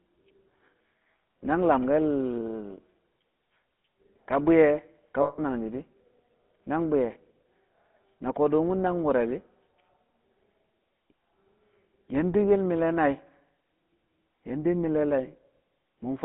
nang lamke̱l ka bwɪye̱ ka nangji̱ di̱ nang bwɪƴe̱ na ko̱du̱ mu̱ nang wu̱re̱ di̱ yang dekkel mi̱le̱ nai̱ de mi̱le̱ mu̱